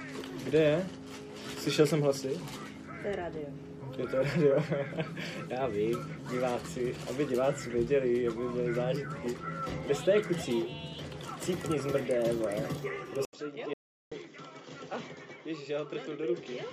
Kde je? Slyšel jsem hlasy? To je rádio. Je to rádio. Já vím, diváci, aby diváci věděli, aby měli zážitky. Kde jste, kucí? Cítni zmrdé, vole. ti Ah, ježiš, já ho trefil do ruky.